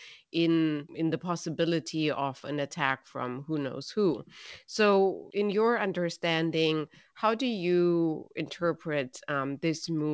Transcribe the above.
in in the possibility of an attack from who knows who. So, in your understanding, how do you interpret um, this